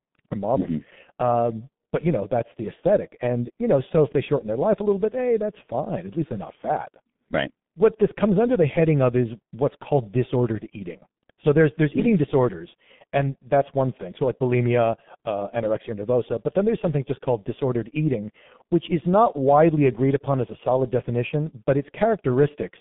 or models. Mm-hmm. Um, but you know that's the aesthetic, and you know so if they shorten their life a little bit, hey, that's fine. At least they're not fat. Right. What this comes under the heading of is what's called disordered eating. So there's there's mm. eating disorders, and that's one thing. So like bulimia, uh, anorexia nervosa, but then there's something just called disordered eating, which is not widely agreed upon as a solid definition, but its characteristics